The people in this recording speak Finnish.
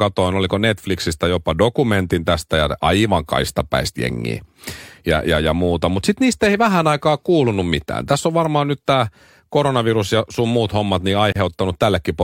katsoin, oliko Netflixistä jopa dokumentin tästä ja aivan kaistapäistä jengiä ja, ja, ja muuta. Mutta sitten niistä ei vähän aikaa kuulunut mitään. Tässä on varmaan nyt tämä koronavirus ja sun muut hommat niin aiheuttanut tällekin